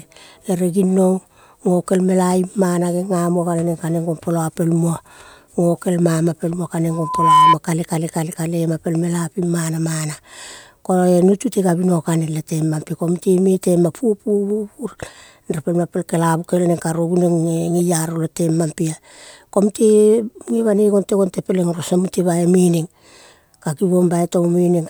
ere kineng ngokelmela mana ngena mua gal neng gompolo pel mela png mana. Koe nutu te gabinongo ka neng lelmampe pe ko mute me tema puopuopuoi repel ma pel kela vu kel neng karobu nengge ngeiaro lelemampea. Ko mute munge banoi gonte gonte peleng ko mute boi neneng, ka gibong boi lemomeneng